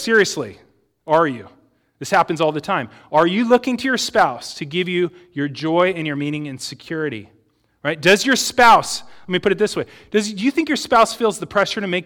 seriously, are you? This happens all the time. Are you looking to your spouse to give you your joy and your meaning and security? Right? Does your spouse, let me put it this way, does, do you think your spouse feels the pressure to make